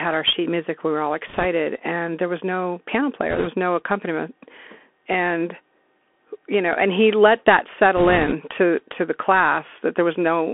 had our sheet music we were all excited and there was no piano player there was no accompaniment and you know and he let that settle in to to the class that there was no